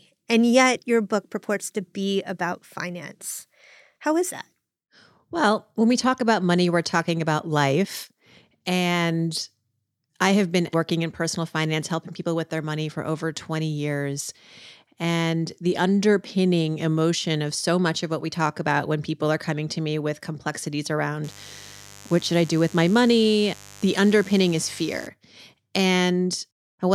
and yet your book purports to be about finance. How is that? Well, when we talk about money, we're talking about life. And I have been working in personal finance, helping people with their money for over 20 years. And the underpinning emotion of so much of what we talk about when people are coming to me with complexities around what should I do with my money? The underpinning is fear. And I